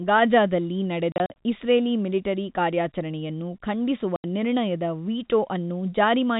ಗಾಜಾದಲ್ಲಿ ನಡೆದ Israeli military ಕಾರ್ಯಚರಣೆಯನ್ನು ಖಂಡಿಸುವ ನಿರ್ಣಯದ ವೀಟೋ ಅನ್ನು ಜಾರಿ